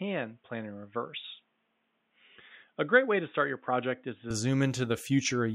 can plan in reverse. A great way to start your project is to zoom into the future a